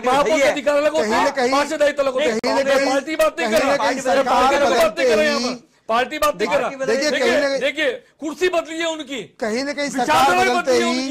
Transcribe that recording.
तो महापौर का अधिकार अलग होता है पार्षद दायित्व अलग होता है पार्टी बात नहीं कर रहे बात नहीं कर रहे हैं पार्टी बात नहीं कर रहा देखिए देखिए कुर्सी बदली है उनकी कहीं ना कहीं सरकार बदली है उनकी